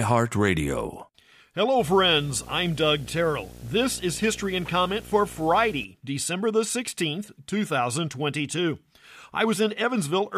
iHeartRadio. Hello, friends. I'm Doug Tyrrell. This is History and Comment for Friday, December the 16th, 2022. I was in Evansville